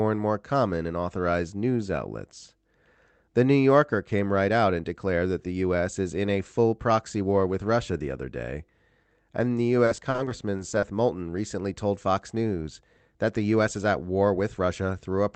more and more common in authorized news outlets. The New Yorker came right out and declared that the U.S. is in a full proxy war with Russia the other day. And the U.S. Congressman Seth Moulton recently told Fox News that the U.S. is at war with Russia through a